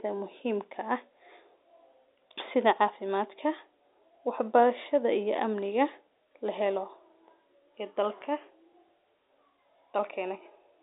muhiimka ah sida cafimadka wax barashada iyo amniga lahelo dalkena.